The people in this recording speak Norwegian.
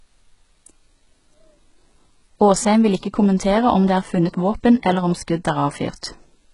Aasheim vil ikke kommentere om det er funnet våpen eller om skudd er avfyrt.